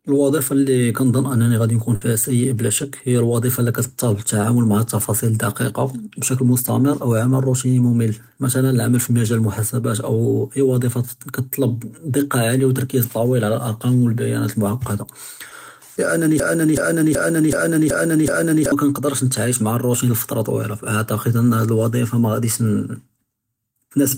לְוַצִ'יפָה לִי כַּנְצַנ בִּאֲנִי גַ'אִי נְכוּן פִיהָ סַיֵא בְּלַא שַק הִי הַלְוַצִ'יפָה לִי קַתְטַלֵב אִתְעָאמַל מַעַ אֶלְתְפַּاصִיל אֶלְדַקִיקַה בִּשְקְל מֻסְתַמֵר וְעָמַל רוּטִינִי מֻמְל, מִתְלָא אֶלְעֻמַל פִּי מַג'אַל אֶלְמֻחַאסְבַּאת וְאוֹ אֵי לוַצִ'יפָה קַתְטַלֵב דִּקָּה עַלִיַה וְתַרְקִיז טַווִיל עַל אֶלְאָרְקַאם וְאֶלְבַּיַאנַאת אֶלְמֻעַקַּדַה לִאֲנִי נִתְעַיַּש מַעַ אֶלרוּטִין לְפַתְרַה טַווִילָה פָּאֲעְתַקֵד אֲנַא הַאדְ לוַצִ'יפָה מַא גַ'דִיש תַנְסַבְנִי.